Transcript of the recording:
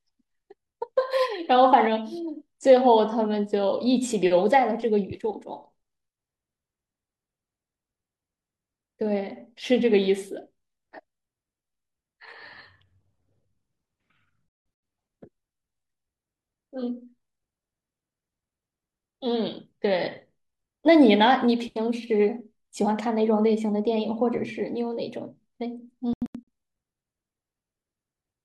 然后反正最后他们就一起留在了这个宇宙中。对，是这个意思。嗯嗯，对。那你呢？你平时喜欢看哪种类型的电影，或者是你有哪种类？嗯